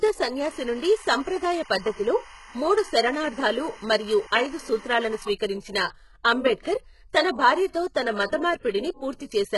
సన్యాసి నుండి సంప్రదాయ పద్ధతిలో మూడు శరణార్ధాలు మరియు ఐదు సూత్రాలను స్వీకరించిన అంబేడ్కర్ తన భార్యతో తన మతమార్పిడిని పూర్తి చేశారు.